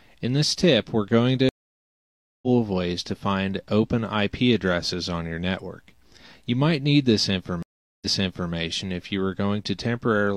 In this tip, we're going to couple of ways to find open IP addresses on your network. You might need this information if you are going to temporarily